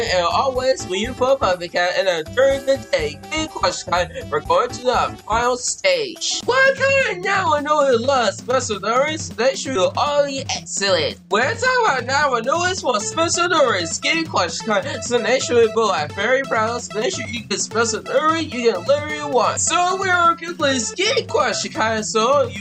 and always when you put public cat in a during the day, skin question kind we're going to the final stage. What kind now I know the last special stories, make sure do all the excellent. We're talking about now I know it's for special stories, skin question time, so make sure you build a very proud, make sure you get special story, you get literally one. So we are complete. skin question time, so you